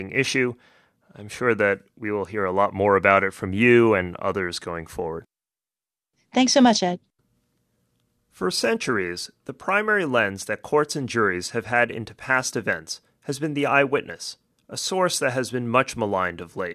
issue. I'm sure that we will hear a lot more about it from you and others going forward. Thanks so much, Ed. For centuries, the primary lens that courts and juries have had into past events has been the eyewitness, a source that has been much maligned of late.